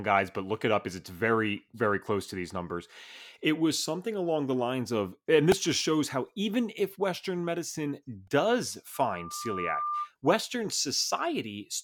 guys, but look it up as it's very, very close to these numbers. It was something along the lines of, and this just shows how even if Western medicine does find celiac, Western society